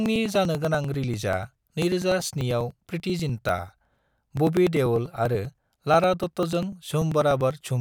जानो गोनां रिलिजा 2007 आव प्रिति जिंटा, बबि देअल आरो लारा दत्ताजों झूम बाराबर